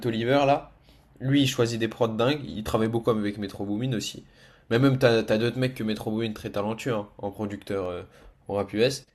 Toliver là, lui il choisit des prods dingues, il travaille beaucoup avec Metro Boomin aussi. Mais même t'as t'as d'autres mecs que Metro Boomin très talentueux hein, en producteur euh, au rap US